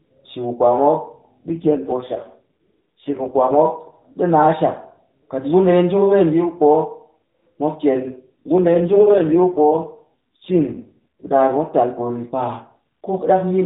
shik ku kwaamop, ɗi kyel pooshak, shik ku kwaamop, ni naa shak. Kat. ngu ndee nji ku membii ku poo, mop kyel ni; ngu ndee nji ku membii ku poo cin. Ɓe ɗaar mop tal poo ni paa, koo ka ɗak mbii